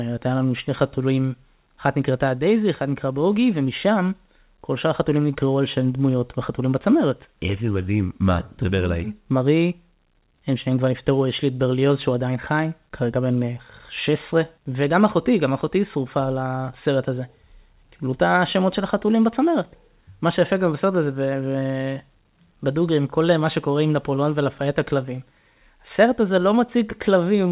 היה לנו שני חתולים אחת נקראתה דייזי, אחת נקרא בוגי, ומשם כל שאר החתולים נקראו על שם דמויות בחתולים בצמרת. איזה מדהים. מה, תדבר אליי. מרי, הם שניהם כבר נפטרו, יש לי את ברליוז שהוא עדיין חי, כרגע בן 16, אה, וגם אחותי, גם אחותי שרופה על הסרט הזה. קיבלו את השמות של החתולים בצמרת. מה שיפה גם בסרט הזה, ובדוגרי, עם כל אה, מה שקורה עם נפולון ולפיית הכלבים. הסרט הזה לא מציג כלבים